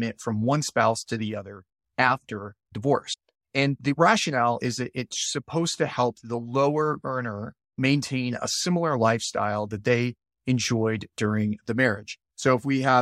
from one spouse to the other after divorce. And the rationale is that it's supposed to help the lower earner maintain a similar lifestyle that they enjoyed during the marriage. So if we have